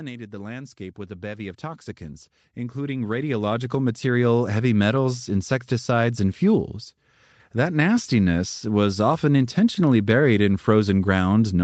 the landscape with a bevy of toxicants, including radiological material, heavy metals, insecticides, and fuels. That nastiness was often intentionally buried in frozen ground